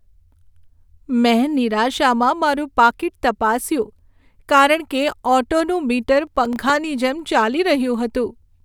મેં નિરાશામાં મારું પાકીટ તપાસ્યું કારણ કે ઓટોનું મીટર પંખાની જેમ ચાલી રહ્યું હતું.